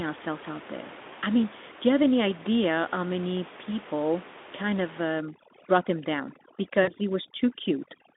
ourselves out there. I mean, do you have any idea how many people kind of um, brought him down because he was too cute,